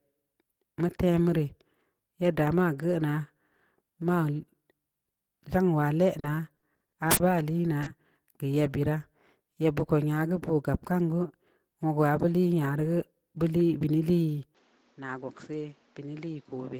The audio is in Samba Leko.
mə tə mere yadda ma gue na mal tha'an wa lə na a ba li na ya bəra ya bukun ya'a gue puka'ap kan gue mu gucwa belii ya'are gue belii benii lii na gukk sa'ay benii lii ku bii ya'a